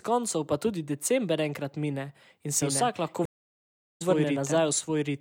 koncev pa tudi december enkrat mine in se vsak lahko svoj ritem.